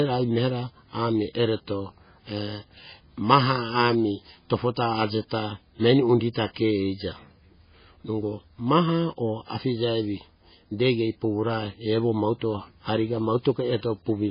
hera ai mera ami ereto, eh maha ami ereto tofota ajeta meni undi ta ke ija. Ingo maha o afija evi deki eh vuvurai evo maute eto vuvuja